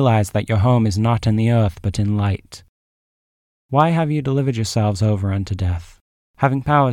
Realize that your home is not in the earth, but in light. Why have you delivered yourselves over unto death, having powers